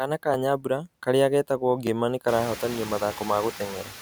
Kana ka Nyambura, karĩa getagwo Ngĩma nĩ karahotanire mathako ma gũteng'era.